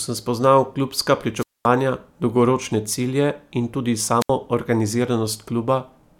sem spoznal klubska pričakovanja, dolgoročne cilje in tudi samo organiziranost kluba,